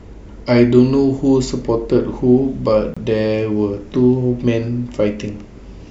I don't know who supported who but there were two men fighting